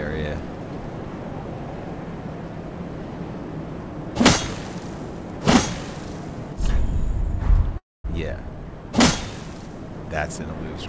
area. Yeah. That's an illusory